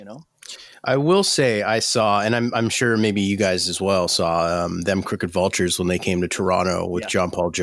you know. I will say I saw, and I'm, I'm sure maybe you guys as well saw um, them Crooked Vultures when they came to Toronto with yeah. John Paul